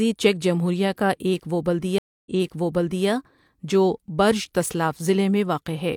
Check جمہوریہ کا ایک و بلدیہ جو برژتسلاف ضلع میں واقع ہے۔